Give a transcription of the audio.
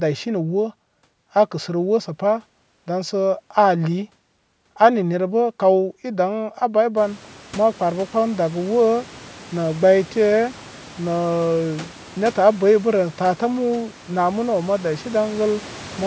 dayshi nə wo a kəsərə wo səpa daŋsa a liyi a ninnirə bə kaw i daŋ a bay ban ma kpərbə kpən daga wo nə gbəyte nə nettə a bəybərə tatamu namunu ma daysi dan wəl ma